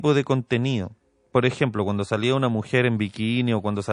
de contenido por ejemplo, cuando salía una mujer en bikini o cuando salía